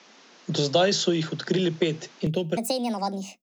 Do zdaj so jih odkrili pet, in to precej nenavadnih.